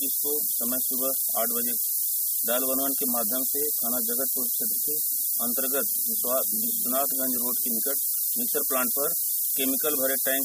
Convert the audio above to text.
को समय सुबह आठ बजे डायल वन के माध्यम से थाना जगतपुर क्षेत्र के अंतर्गत विश्वनाथगंज रोड के निकट मिक्सर प्लांट पर केमिकल भरे टैंक